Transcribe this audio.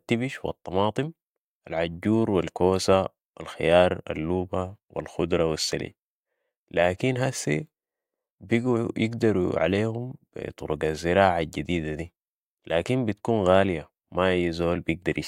التبش و الطماطم و العجور و الكوسة و الخيار و اللوبة و الخدرة و السلج ، لكن هسي بقوا يقدروا عليهم بي طرق الزراعة الجديدة دي لكن بتكون غالية و ما اي زول بيقدر